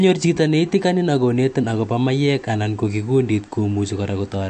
Ngenyor chito ne itikani akonetin akopa maiyek anan ko kikundit komuchi kora kotaret